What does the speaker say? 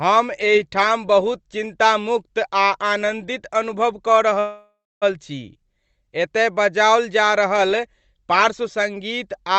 हम एहिठाम बहुत चिंतामुक्त आ आनंदित अनुभव क रहल छी , एतय बजाओल जा रहल पार्श्व सङ्गीत आ